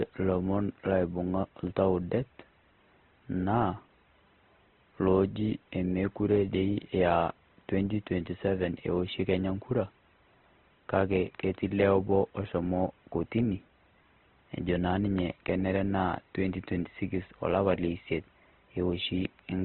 ilomon laibung'a oltau idet naa teneji meekure toii aaa Twenty twenty seven ewoshi Kenya enkura kake ketii olee obo otii kotini ejo naa ninye, kenare naa Twenty twenty six olapa leisiet ewoshi